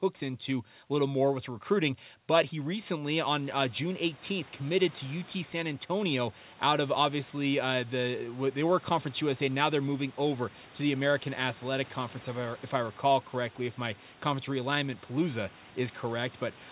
hooks into a little more with recruiting. But he recently, on uh, June 18th, committed to UT San Antonio out of obviously uh, the they were Conference USA USA. Now they're moving over to the American Athletic Conference, if I, if I recall correctly, if my conference realignment palooza is correct. But